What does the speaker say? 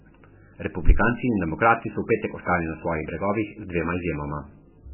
Republikanci in demokrati so v petek ostali na svojih bregovih z dvema izjemama.